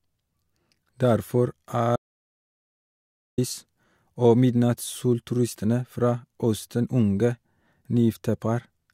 Derfor nordlys- og midnattssolturistene fra Østen unge, nygifte par.